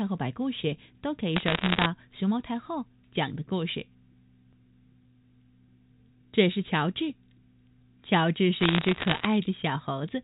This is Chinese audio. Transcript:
后百故事，都可以收听到熊猫太后讲的故事。这是乔治，乔治是一只可爱的小猴子，